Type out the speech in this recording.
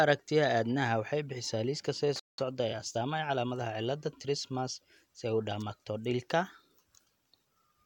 Aaaragtiyaha Aadanaha waxay bixisaa liiska soo socda ee astaamaha iyo calaamadaha cillada Trismus pseudocamptodactylyka.